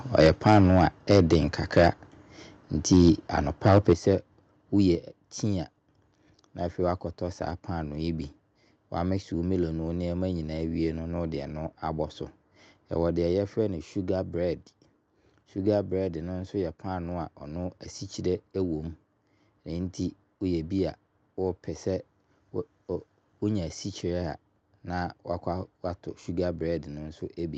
Ɛyɛ panoo a ɛden kakra. Nti anɔpa wo pɛ sɛ wo yɛ tea na afei wɔakɔtɔ saa panoo ne bi. 'Woamix' wo milo ne wo nneɛma nyinaa awie no na afei wo de ɛno no abɔ so. YƐwɔ deɛ yɛfrɛ no sugar bread. Sugar bread no nso yɛ panoo a ɔno asikyirɛ ɛwɔ mu. Ɛnti wo yɛ bi a wo pɛ sɛ wo wonya asikyirɛ na wɔatɔ sugar bread no ɛbi.